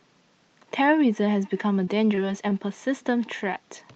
terrorism has become a dangerous and persistent threat